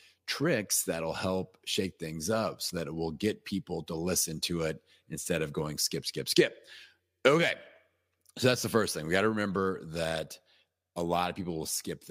tricks that'll help shake things up so that it will get people to listen to it instead of going skip, skip, skip. Okay. So that's the first thing. We got to remember that a lot of people will skip